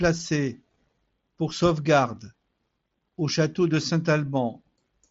déplacées, pour sauvegarde, au château de Saint-Alban.